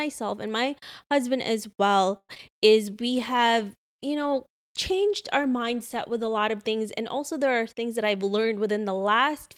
myself and my husband as well is we have, you know, changed our mindset with a lot of things and also there are things that I've learned within the last